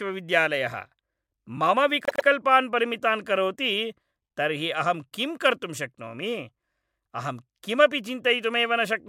विश्वविद्यालयः मम विकल्पान् परिमितान् करोति तर्हि अहं किं कर्तुं शक्नोमि? अहं किमपि चिन्तयितुमेव न शक्नोमि।